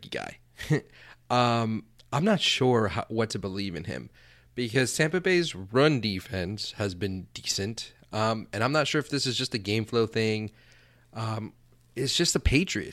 guy. um, I'm not sure how, what to believe in him because Tampa Bay's run defense has been decent. Um, and I'm not sure if this is just a game flow thing. Um, it's just the Patriots